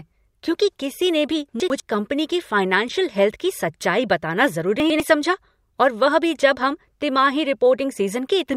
क्योंकि किसी ने भी मुझे कंपनी की फ़ाइनेंशियल हेल्थ की सच्चाई बताना ज़रूरी नहीं समझा और वह भी जब हम तिमाही रिपोर्टिंग सीज़न के इतने